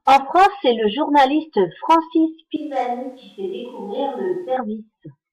En France, c’est le journaliste Francis Pisani qui fait découvrir le service.